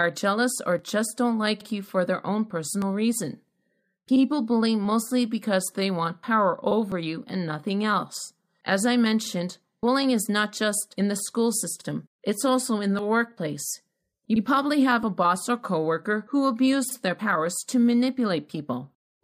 are jealous or just don't like you for their own personal reason. People bully mostly because they want power over you and nothing else. As I mentioned, bullying is not just in the school system, it's also in the workplace. You probably have a boss or coworker who abuse their powers to manipulate people.